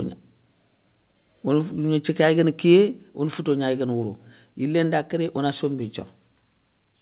gna, ona gnéthié ké ya yigana kiyé, ona fouto gna yigana wouro, yilé nda kéré ona sombi nthioro,